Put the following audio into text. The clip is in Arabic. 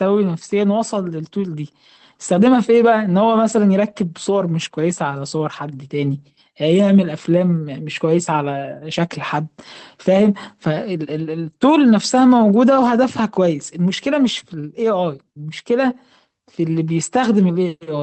سوي نفسيا وصل للطول دي استخدمها في إيه بقى إن هو مثلا يركب صور مش كويسة على صور حد تاني آه، يعمل أفلام مش كويسة على شكل حد فاهم فالطول نفسها موجودة وهدفها كويس المشكلة مش في ال AI المشكلة في اللي بيستخدم ال AI